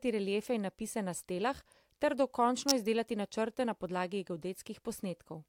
reliefe in napise na stelah ter dokončno izdelati načrte na podlagi geodetskih posnetkov.